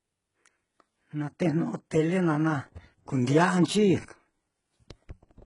Natejno tele naá na kude'yanchi.